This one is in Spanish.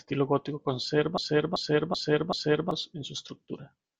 estilo gótico conserva románicos en su estructura.